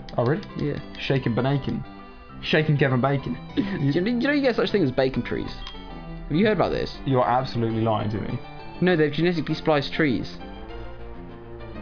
Oh, really? Yeah. Shaking, banakin shaking Kevin Bacon. You, do, you, know you get such thing as bacon trees? Have you heard about this? You're absolutely lying to me. No, they've genetically spliced trees.